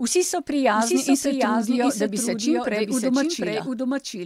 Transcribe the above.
Vsi so prijazni in se trudijo, da bi se čim prej udomačila.